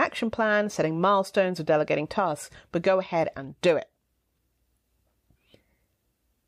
action plan, setting milestones, or delegating tasks, but go ahead and do it.